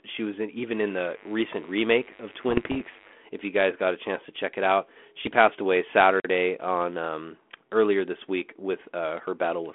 She was in, even in the recent remake of Twin Peaks. If you guys got a chance to check it out, she passed away Saturday on um, earlier this week with uh, her battle with